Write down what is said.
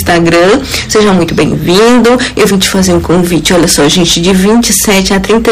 Instagram, seja muito bem-vindo. Eu vim te fazer um convite, olha só, gente, de 27 a 31